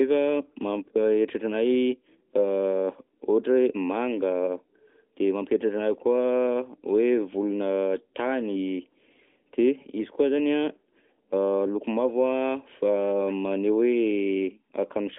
ndreka, mampieritreritra anahy ohatra hoe manga, de mapieritreritra anahy koa hoe volona tany, de izy koa zany an, loko mavo an fa maneho hoe hakanosana.